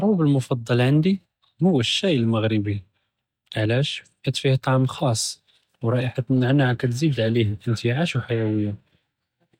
אלמופדל עדי הוא א־שאי אלמגרבי، עלאש؟ חית פיה טעם ח'אס אוא ראיחה א־נענאע כאתזיד עליה אינתעאש אוא חיוויא,